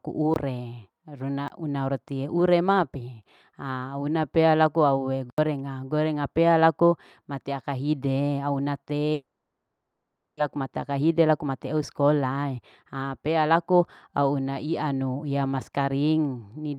ure una roti ure mape ha au una pea laku au una gorenga. au una gorenga. gorenga pea laku mati aka hide au una te laku mata kahide laku mate au sekolaha ha pea laku au una iya masa karing nida